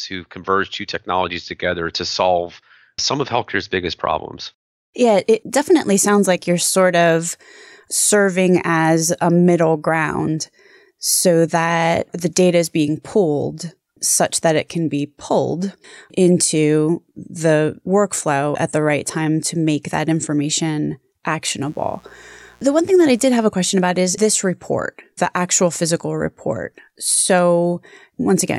who converge two technologies together to solve some of healthcare's biggest problems. Yeah, it definitely sounds like you're sort of serving as a middle ground so that the data is being pulled, such that it can be pulled into the workflow at the right time to make that information actionable. The one thing that I did have a question about is this report, the actual physical report. So, once again,